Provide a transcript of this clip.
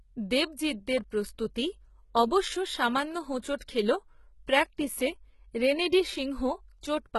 দেবজিতদের প্রস্তুতি অবশ্য সামান্য হোঁচট খেল, প্র্যাকটিসে রেনেডি সিংহ, চোট